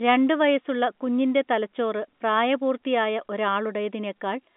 രണ്ടു വയസുള്ള കുഞ്ഞിന്റെ തലച്ചോറ് പ്രായപൂർത്തിയായ ഒരാളുടേതിനേക്കാൾ